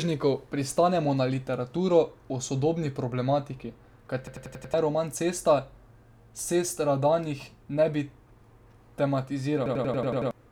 založnikov, pristanemo na literaturo o sodobni problematiki, katere naj roman Cesta sestradanih ne bi tematiziral.